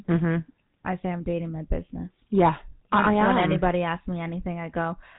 Mm-hmm. I say I'm dating my business. Yeah, I, when anybody asks me anything, I go,